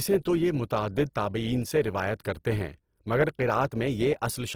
تو یہ متعدد تابعین سے روایت کرتے ہیں مگر قراءت میں یہ اصل